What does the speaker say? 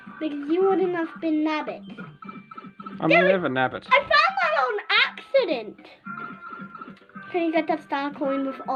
because you wouldn't have been nabbit. I'm there never we, nabbit. I found that on accident. Can you get that star coin with all